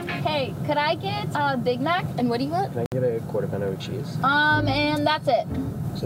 Hey, could I get a Big Mac? And what do you want? Can I get a quarter pounder with cheese? Um, and that's it.